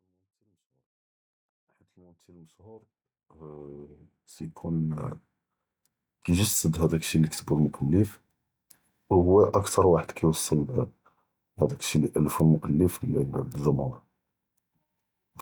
מומתיל משהור, בחית מומתיל משהור, אממ, סי קומ, כיג’סד האדאכ אלשי לי כתבו אלמואלף, ו הוא אכתר וחד כיווסל האדאכ אלשי לי אלפו אלמואלף לל, ללג’מהור,